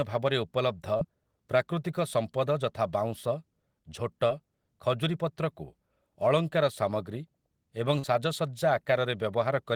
ଭାବରେ ଉପଲବ୍ଧ ପ୍ରାକୃତିକ ସମ୍ପଦ ଯଥା ବାଉଁଶ, ଝୋଟ, ଖଜୁରୀ ପତ୍ରକୁ ଅଳଙ୍କାର ସାମଗ୍ରୀ ଏବଂ ସାଜସଜ୍ଜା ଆକାରରେ ବ୍ୟବହାର